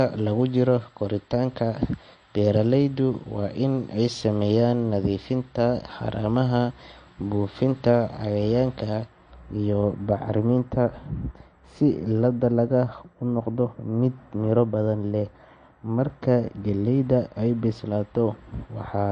lagu jiro koritaanka, beeraleydu waa in ay sameeyaan nadiifinta haramaha, buufinta cayayaanka iyo bacriminta si dalagga uu u noqdo mid miro badan leh. Marka galleyda ay bislaato, waxaa